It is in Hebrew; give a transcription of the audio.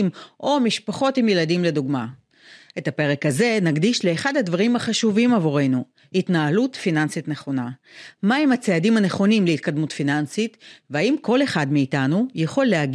או משפחות עם ילדים לדוגמה? את הפרק הזה נקדיש לאחד הדברים החשובים עבורנו, התנהלות פיננסית נכונה. מהם הצעדים הנכונים להתקדמות פיננסית, והאם כל אחד מאיתנו יכול להגיע